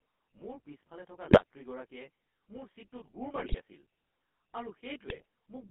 মোৰ পিছফালে থকা যাত্ৰীগৰাকীয়ে মোৰ ছীটটোত গোৰ মাৰি আছিল আৰু সেইটোৱে মোক